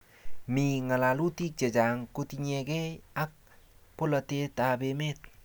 Mi ng'alalutik chechang' kotinykey ak polatet ap emet